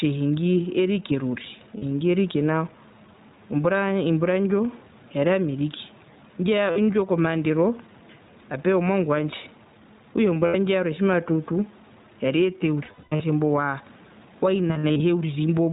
ehingi erike orure ehingi erike nao ombura ombura ndjo yari ami erike indjo komaandero apeya omwangu wandje okutja ombura indjo yarwe tjimatuutu yari ete uriri ounatje imbwi waina na ihe uriri